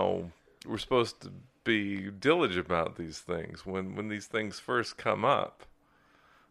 we're supposed to be diligent about these things when when these things first come up.